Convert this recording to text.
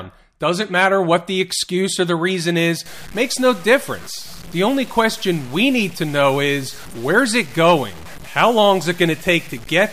Doesn't matter what the excuse or the reason is, makes no difference. The only question we need to know is where's it going? How long's it going to take to get